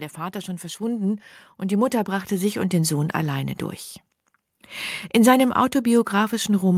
der Vater schon verschwunden und die Mutter brachte sich und den Sohn alleine durch. In seinem autobiografischen